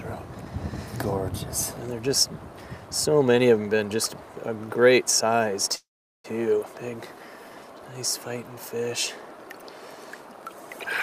Gorgeous. And they're just so many of them been just a great size too. Big, nice fighting fish.